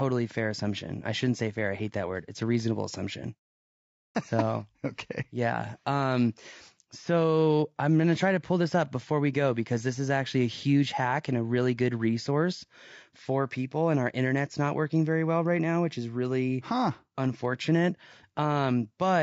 totally fair assumption. I shouldn't say fair. I hate that word. It's a reasonable assumption. so okay, yeah. Um, so I'm going to try to pull this up before we go because this is actually a huge hack and a really good resource for people. And our internet's not working very well right now, which is really huh. unfortunate. Um, but